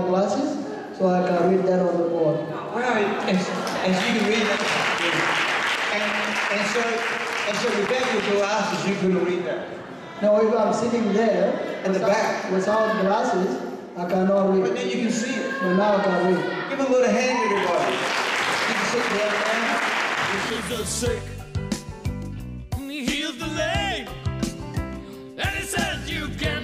glasses so I can read that on the board. Well, and, you can read that. And, and so, and so the value to us is you can read that. Now if I'm sitting there in the back without glasses, I cannot read. But then you can see it. But now I can read. Give a little hand, everybody. You can sit there, man. This is a sick. Heals the lame. And it says you can